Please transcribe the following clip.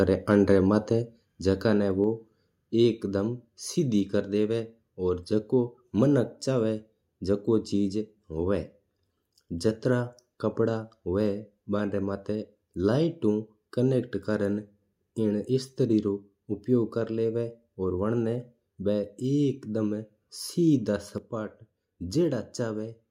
करा है तो माई एश्त्री प्रेस कर दिया करा हा। बू साला ना एकदम्म सीधा करर देवा है। और झाकी चीज़ मीनाक करनू चावा बू होया करा है जात्रा भी कपड़ा हुआ बा काम्म समय्य में प्रेस कर